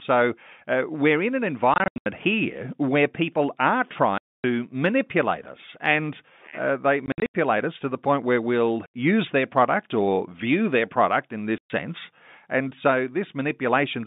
So we're in an environment here where people are trying to manipulate us, and they manipulate us to the point where we'll use their product or view their product in this sense. And so this manipulation is